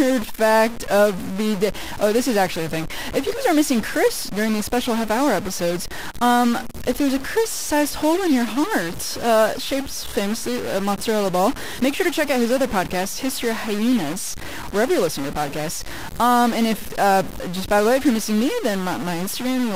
fact of the day. Oh, this is actually a thing. If you guys are missing Chris during these special half hour episodes, um, if there's a Chris-sized hole in your heart, uh, shaped famously a uh, mozzarella ball, make sure to check out his other podcast, History of Hyenas, wherever you're listening to your podcasts. Um, and if, uh, just by the way, if you're missing me, then my, my Instagram, you